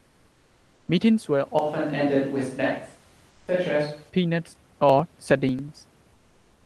Meetings were often ended with snacks, such as peanuts or sardines.